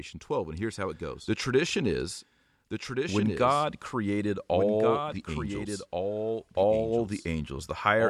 12. And here's how it goes The tradition is when God created all the angels,